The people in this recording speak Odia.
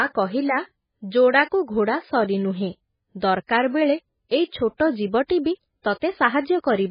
କହିଲା, ଯୋଡ଼ାକୁ ଘୋଡ଼ା ସରି ନୁହେଁ, ଦର୍‌କାର୍ ବେଳେ ଏଇ ଛୋଟ ଜୀବଟି ବି ତତେ ସାହାଯ୍ୟ କରିବ